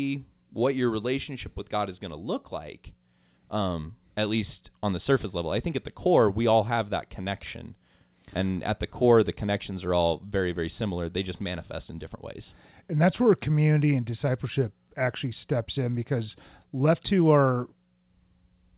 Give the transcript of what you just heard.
be what your relationship with God is going to look like. Um, at least on the surface level. I think at the core, we all have that connection and at the core, the connections are all very, very similar. They just manifest in different ways. And that's where community and discipleship actually steps in because left to our